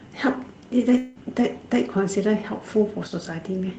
help that that that confident helpful for society